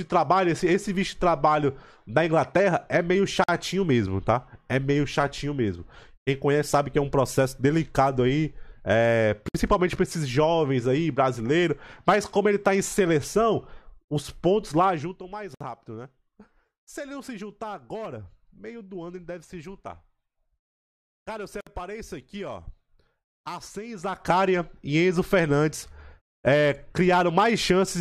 trabalho. Esse, esse visto de trabalho da Inglaterra é meio chatinho mesmo, tá? É meio chatinho mesmo. Quem conhece sabe que é um processo delicado aí. É, principalmente para esses jovens aí, brasileiros. Mas como ele tá em seleção, os pontos lá juntam mais rápido, né? Se ele não se juntar agora, meio do ano ele deve se juntar. Cara, eu separei isso aqui, ó. Assim Zacaria e Enzo Fernandes é, criaram mais chances